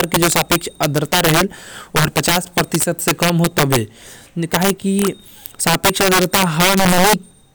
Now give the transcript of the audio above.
बड़ा के हमन हवा म नमी